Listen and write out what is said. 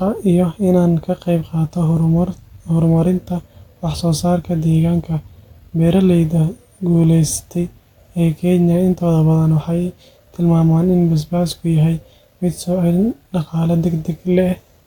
iyo inaan ka qaybqaato horumarinta wax soo saarka deegaanka. Beeralayda guulaystay ee Kenya intooda badan waxay tilmaamaan in basbaasku yahay mid soo celin dhaqaale degdeg